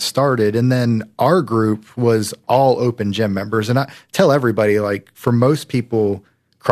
started. And then our group was all open gym members. And I tell everybody like for most people